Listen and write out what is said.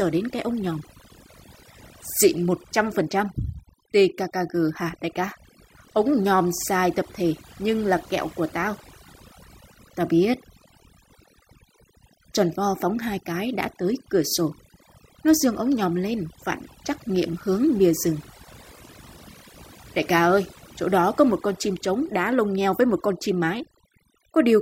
đến cái ông nhòm. Xịn 100%, TKKG hả đại ca? Ống nhòm xài tập thể nhưng là kẹo của tao. Tao biết. Trần vo phóng hai cái đã tới cửa sổ. Nó dường ống nhòm lên, vặn trắc nghiệm hướng bìa rừng Đại ca ơi, chỗ đó có một con chim trống đá lông nheo với một con chim mái. Có điều